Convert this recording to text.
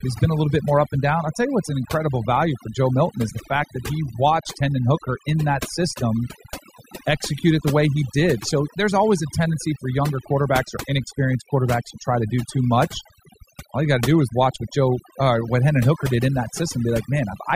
but he's been a little bit more up and down. I'll tell you what's an incredible value for Joe Milton is the fact that he watched Hendon Hooker in that system execute it the way he did. So there's always a tendency for younger quarterbacks or inexperienced quarterbacks to try to do too much. All you got to do is watch what Joe, uh, what Hendon Hooker did in that system. Be like, man, I